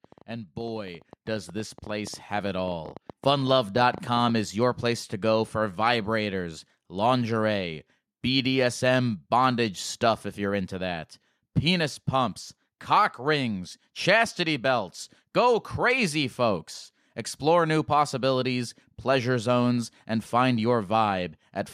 And boy, does this place have it all. Funlove.com is your place to go for vibrators, lingerie, BDSM bondage stuff if you're into that, penis pumps, cock rings, chastity belts. Go crazy, folks. Explore new possibilities, pleasure zones, and find your vibe at